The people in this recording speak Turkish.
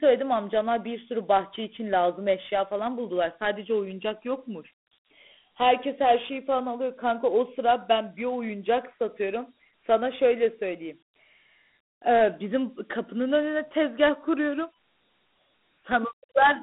söyledim amcamlar bir sürü bahçe için lazım eşya falan buldular. Sadece oyuncak yokmuş. Herkes her şeyi falan alıyor. Kanka o sıra ben bir oyuncak satıyorum. Sana şöyle söyleyeyim. Ee, bizim kapının önüne tezgah kuruyorum. Tanıdıklar,